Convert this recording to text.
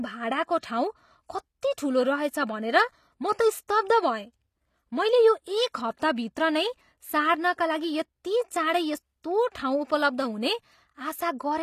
भाडाको ठाउँ कति ठुलो रहेछ भनेर म त स्तब्ध भएँ। मैले यो एक हप्ताभित्र नै सार्नका लागि यति चाँडै यस्तो ठाउँ उपलब्ध हुने आशा